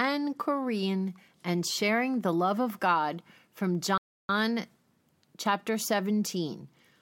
and Korean and sharing the love of God from John chapter 17,